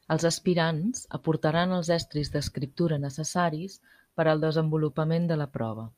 Els aspirants aportaran els estris d'escriptura necessaris per al desenvolupament de la prova.